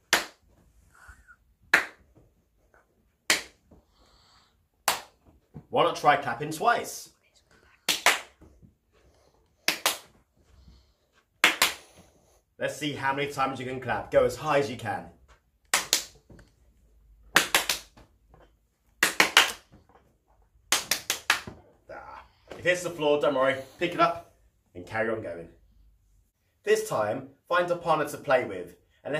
Why not try clapping twice? Let's see how many times you can clap. Go as high as you can. Ah. If it's the floor, don't worry. Pick it up and carry on going. This time, find a partner to play with and